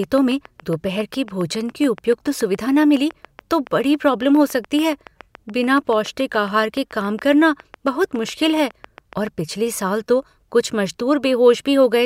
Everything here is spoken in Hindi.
खेतों में दोपहर के भोजन की उपयुक्त सुविधा न मिली तो बड़ी प्रॉब्लम हो सकती है। बिना पौष्टिक आहार के काम करना बहुत मुश्किल है और पिछले साल तो कुछ मज़दूर बेहोश भी हो गए